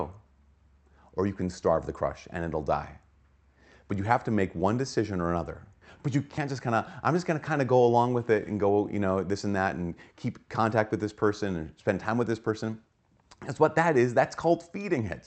or you can starve the crush and it'll die. But you have to make one decision or another. But you can't just kind of, I'm just going to kind of go along with it and go, you know, this and that and keep contact with this person and spend time with this person. That's what that is. That's called feeding it